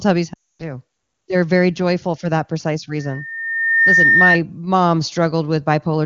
Teletubbies too. They're very joyful for that precise reason. Listen, my mom struggled with bipolar